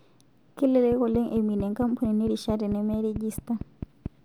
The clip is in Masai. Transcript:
Kelelek oleng' eiminie nkampunini rishat temeiregista